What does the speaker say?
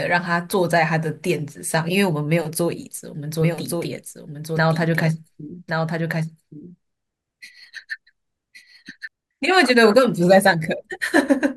让他坐在他的垫子上，因为我们没有坐椅子，我们坐地垫。然后他就开始哭。你有没有觉得我根本不是在上课？